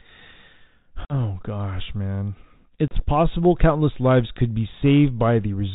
Oh gosh, man. It's possible countless lives could be saved by the